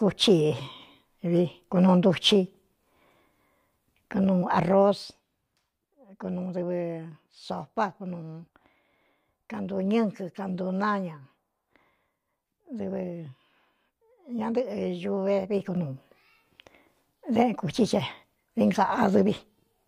kuthi vi kunuu ntuchi konuu arroz kunuu dɨvɨ sopá kunuu kaꞌntu ñɨ́ncɨ kaꞌntu náña dɨvɨ ñantɨꞌɨ ūvevi knuu deꞌn kūthí ce ingaadɨvi.